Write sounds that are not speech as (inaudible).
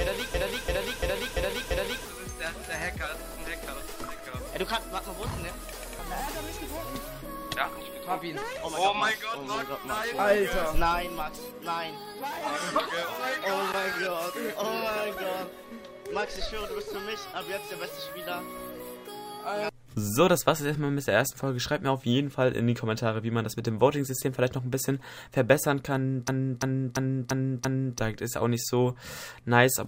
da liegt das ist der, der Hacker, das ist ein Hacker, das ist ein Hacker. Ey, du kannst, Max, mal wussten, ne? Ja, da hat mich getroffen. Ja, ich Hab ihn. Oh mein, oh Gott, Max. Nein, Alter. Nein, Max, nein. (laughs) Oh mein Gott, oh mein Gott. Max, ich höre, du bist für mich ab jetzt der beste Spieler. So, das war's jetzt erstmal mit der ersten Folge. Schreibt mir auf jeden Fall in die Kommentare, wie man das mit dem Voting-System vielleicht noch ein bisschen verbessern kann, hochlegt, ist auch nicht so nice, aber